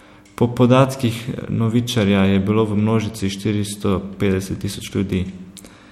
Po podatkih novičarja je bilo v množici štiristo petdeset tisoč ljudi.